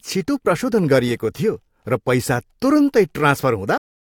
छिटो प्रशोधन गरिएको थियो, र पैसा तुरुन्तै ट्रान्फर हुँदा